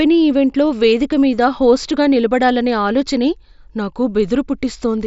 ఈవెంట్లో వేదిక మీద హోస్ట్గా నిలబడాలనే ఆలోచనే నాకు బెదురు పుట్టిస్తోంది.